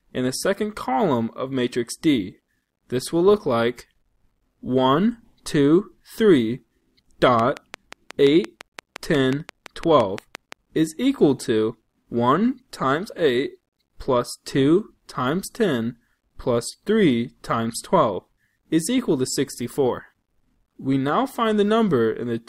and the second column of matrix D. This will look like 1, 2, 3, dot, 8, 10, 12 is equal to 1 times 8 plus 2 times 10 plus 3 times 12 is equal to 64. We now find the number in the